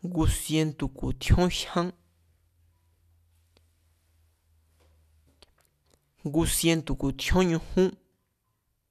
ngu sientu̱ ku̱ tjíón jyán, ngu sientu̱ ku̱ tjíón ñujún,